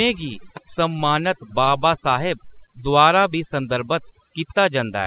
गी सम्मानत बाबासाहेब द्वारा बी संदर्भत कीता जंदा